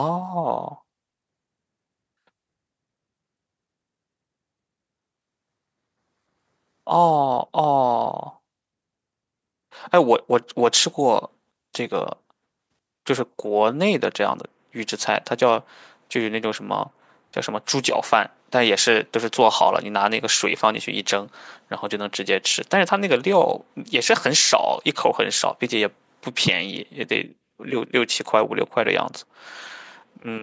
哦哦哦，哎，我我我吃过这个就是国内的这样的预制菜，它叫就有那种什么叫什么猪脚饭，但也是都是做好了，你拿那个水放进去一蒸，然后就能直接吃。但是它那个料也是很少，一口很少，并且也不便宜，也得六六七块五六块的样子。